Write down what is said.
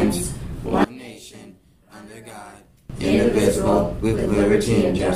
one nation, under God, indivisible, with liberty and